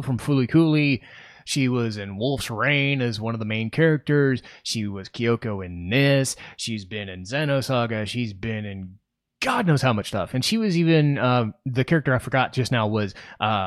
from Fooly Cooly. She was in Wolf's Rain as one of the main characters. She was Kyoko in this. She's been in Xenosaga. She's been in God knows how much stuff. And she was even uh, the character I forgot just now was uh,